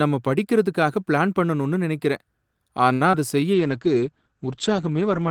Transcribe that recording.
நம்ம படிக்கிறதுக்காக பிளான் பண்ணணும் நினைக்கிறேன், ஆனா அத செய்ய எனக்கு உற்சாகமே வர